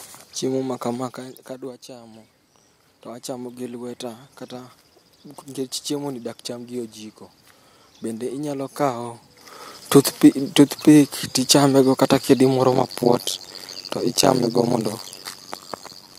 Chiemo makama kadwa chamo to achamo gi lweta kata nikech chiemoni dak cham gi ojiko. Bende inyalo kawo toothpick to ichamego kata kedi moro mapuot to ichame go mondo.